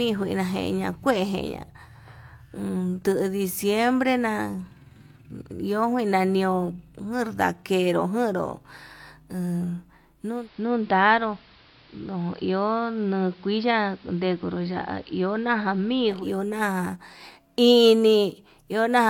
mii njuina jeña kue jeña uun nduu diciembre na'a iho njuina nio nurdakero njero he nundaru, no iho ndukuiya ndudekuru ihona mii njuina ihona ini ndujana